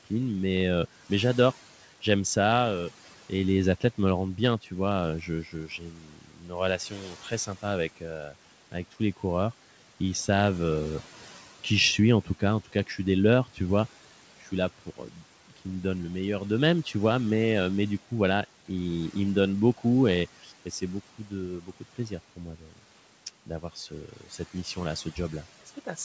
mais, mais j'adore j'aime ça euh, et les athlètes me le rendent bien, tu vois. J'ai je, une, relation très sympa avec, euh, avec tous les coureurs. Ils savent euh, qui je suis, en tout cas, en tout cas que je suis des leurs, tu vois. Je suis là pour qu'ils me donnent le meilleur d'eux-mêmes, tu vois. Mais, mais du coup, voilà, ils, me donnent beaucoup et, c'est beaucoup de, beaucoup de plaisir pour moi de, d'avoir ce, cette mission-là, ce job-là. Est-ce que tu as